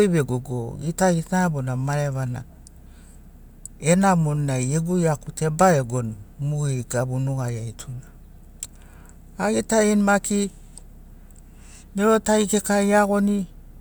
vegogo gitagita bona marevana enamoni dainai gegu iaku tu ebaregoni mogeri gabu nugariai tuna agitarini maki mero tari kika eagoni